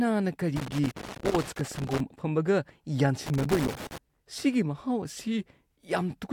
ꯀꯅꯥꯅ ꯀꯔꯤꯒꯤ ꯑꯣꯠꯁꯀ ꯁꯪꯒꯣꯝ ꯑꯐꯝꯕꯒ ꯌꯥꯟꯁꯤꯟꯅꯗꯣꯏꯅꯣ? ꯁꯤꯒꯤ ꯃꯍꯥꯎ ꯑꯁꯤ ꯌꯥꯝ